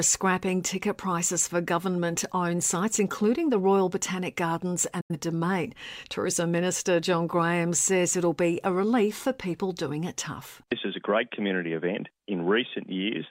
is scrapping ticket prices for government owned sites, including the Royal Botanic Gardens and the Domain. Tourism Minister John Graham says it'll be a relief for people doing it tough. This is great community event. In recent years,